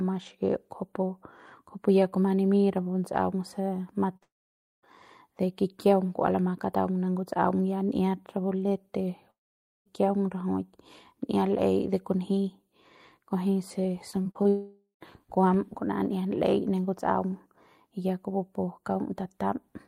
mas xikiuk kujupu kujupu ya kuma nimiñ rapu ts'aung se mataung de kikiaung kua lama kataung ne nguts'aung ya n'iat rapu let de kikiaung rajuik n'ia l'ei de kunji kujui se subjui kuam kun'ia l'ei pu nguts'aung y ya kupu kaung tatam.